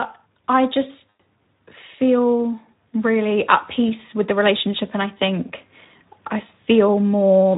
I just feel really at peace with the relationship and I think I feel more